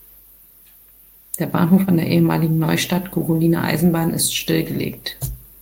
Der Bahnhof an der ehemaligen Neustadt-Gogoliner Eisenbahn ist stillgelegt.